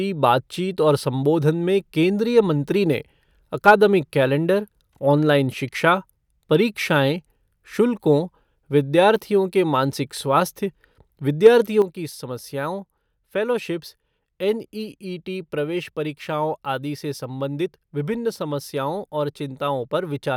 बातचीत और सम्बोधन में केंद्रीय मंत्री ने अकादमिक कैलेंडर, ऑनलाइन शिक्षा, परीक्षाएं, शुल्कों, विद्यार्थियों के मानसिक स्वास्थ्य, विद्यार्थियों की समस्याओं, फ़ेलोशिप्स, एनईईटी, प्रवेश परीक्षओं आदि से संबंधित विभिन्न समस्याओं और चिंताओं पर विचार